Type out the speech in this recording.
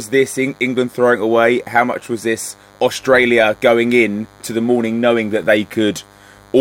this England throwing away? How much was this Australia going in to the morning knowing that they could